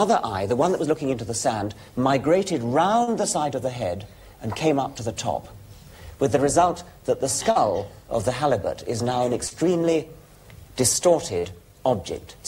other eye, the one that was looking into the sand, migrated round the side of the head and came up to the top, with the result that the skull of the halibut is now an extremely distorted object. It's